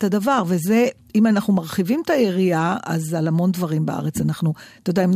הדבר, וזה, אם אנחנו מרחיבים את היריעה, אז על המון דברים בארץ אנחנו, אתה יודע, אם